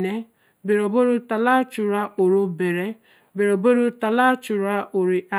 nee bere obo ree haa lee a-chuu re ō re bere bere obo ree haa lee a-chuu re ō re